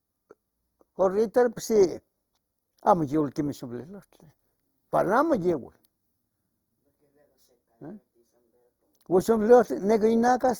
gorrita de por sì, amo yuli. quemeh xompilelohtli para nah amo yehua oxopilelohtli necah inacas